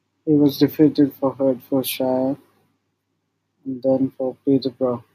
He was defeated for Herefordshire and then for Peterborough.